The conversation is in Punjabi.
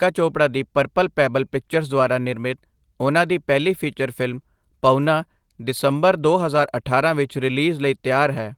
ਚੋਪੜਾ ਦੀ ਪਰਪਲ ਪੈਬਲ ਪਿਕਚਰਜ਼ ਦੁਆਰਾ ਨਿਰਮਿਤ ਉਹਨਾਂ ਦੀ ਪਹਿਲੀ ਫੀਚਰ ਫ਼ਿਲਮ 'ਪਹੁਨਾ' ਦਸੰਬਰ ਦੋ ਹਜ਼ਾਰ ਅਠਾਰਾਂ ਵਿੱਚ ਰਿਲੀਜ਼ ਲਈ ਤਿਆਰ ਹੈ।